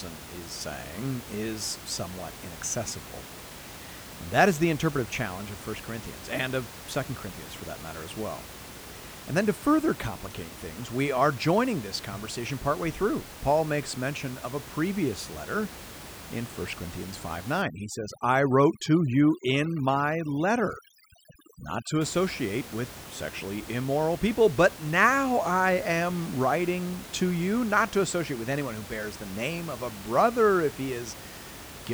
is saying is somewhat inaccessible. And that is the interpretive challenge of 1 Corinthians and of 2 Corinthians for that matter as well. And then to further complicate things, we are joining this conversation partway through. Paul makes mention of a previous letter in 1 Corinthians 5 9. He says, I wrote to you in my letter not to associate with sexually immoral people. But now I am writing to you not to associate with anyone who bears the name of a brother if he is